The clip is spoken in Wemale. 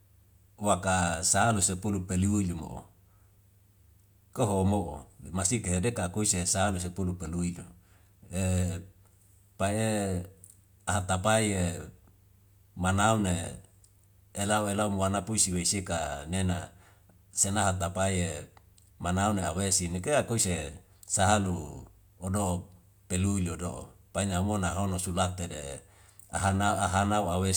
waka sa alu sepulu peli uile mo koho mo masike hedeka akuise sa alu sepulu pelu ilu pae ahata pai manau ne elau elau muana puisi wei seka nena sena hata pai manau ne hawese nike akuise sahalu odok pelu uilo do pai namona sulate de aha na awe